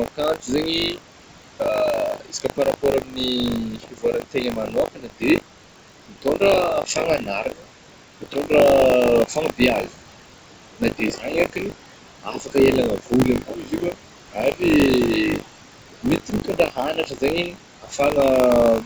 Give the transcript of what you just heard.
zavakanto zegny izy ka par rapport amin'ny fivoaragn'ny tegna manôkagna de mitôndra fagnanarana, mitôndra fagnabeazagna na de zany arakany, afaka hialagna voly ihany koa izy io ah ary mety mitôndra hanatra zany ahafahagna